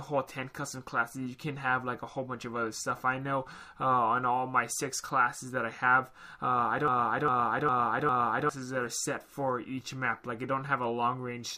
whole 10 custom classes, you can have like a whole bunch of other stuff. I know uh, on all my six classes that I have, uh, I don't classes that are set for each map. Like I don't have a long range